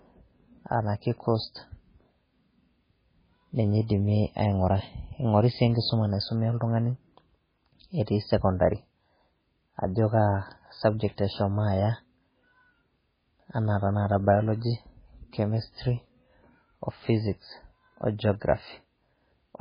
valley ene coast ninye eidimi ainguraa ,eingori sii enkisum naisume oltungani etii secondary ajo kaasubject eshomo aya enaa tenakata bology, chemistry o physics o geography